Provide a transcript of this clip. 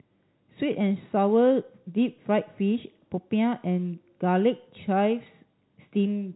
sweet and sour deep fried fish Popiah and Garlic Chives Steamed